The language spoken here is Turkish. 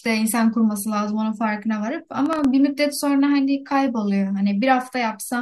insan kurması lazım onun farkına varıp ama bir müddet sonra hani kayboluyor. Hani bir hafta yapsam